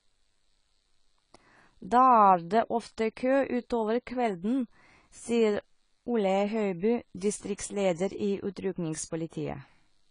Da er det ofte kø utover kvelden, sier Ole Høiby, distriktsleder i utrykningspolitiet.